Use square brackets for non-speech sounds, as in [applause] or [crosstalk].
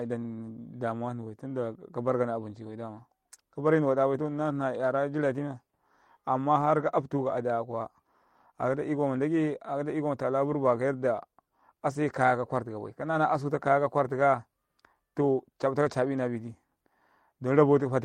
idanni damuwa nnibai saboka kabarkanni tinabai dam aka barkanni waɗa bai na hna yara dimiti miya amma harka abtuka'a daya kuwa akataiko matala burba na yina ase kare ka kwartikabia kana na asu ta kare ka kwartikaya ko caნtaka caნina biti [hesitation]